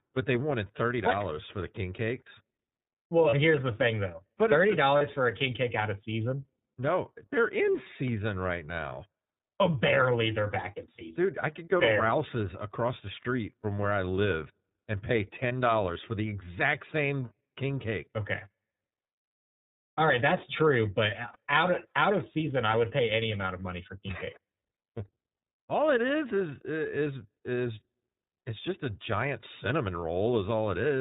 but they wanted thirty dollars for the king cakes. Well, here's the thing though. But thirty dollars for a king cake out of season? No, they're in season right now. Oh, barely they're back in season. Dude, I could go barely. to Rouse's across the street from where I live and pay ten dollars for the exact same king cake. Okay. All right, that's true, but out of, out of season, I would pay any amount of money for king cake. all it is is is is it's just a giant cinnamon roll, is all it is.